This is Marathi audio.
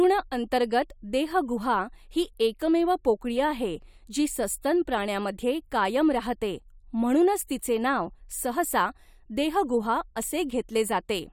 अंतर्गत देहगुहा ही एकमेव पोकळी आहे जी सस्तन प्राण्यामध्ये कायम राहते, म्हणूनच तिचे नाव सहसा 'देहगुहा' असे घेतले जाते.